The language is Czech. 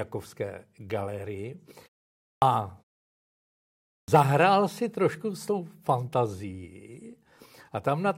Tretiakovské galerii. A zahrál si trošku s tou fantazií a tam na